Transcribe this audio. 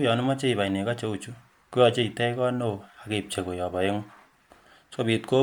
koyan imoche ibai nego cheuchu koyoche itech kot newoo akipchei koyop oengu asikobit